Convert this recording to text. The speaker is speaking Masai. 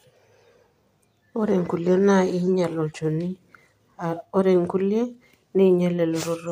ore inkulie na kinyial olchoni ore ilkulie ninyial elototo